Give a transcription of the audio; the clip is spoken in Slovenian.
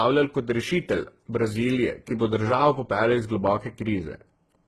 kot rešitelj Brazilije, ki bo državo popeljal iz globoke krize.